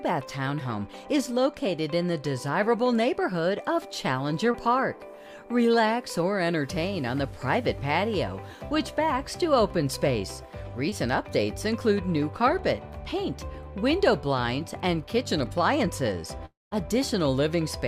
bath townhome is located in the desirable neighborhood of Challenger Park. Relax or entertain on the private patio, which backs to open space. Recent updates include new carpet, paint, window blinds, and kitchen appliances. Additional living space